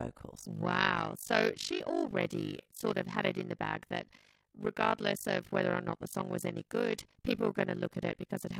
vocals. Wow. So she already sort of had it in the bag that regardless of whether or not the song was any good, people were going to look at it because it had